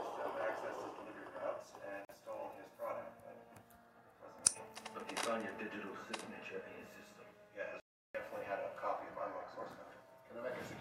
on your digital signature in your system. Yes, definitely had a copy of unlocked source code. Can I make a